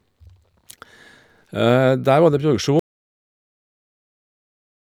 Der var det produksjon og